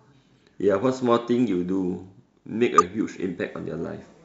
ya what small thing you do make a huge impact on your life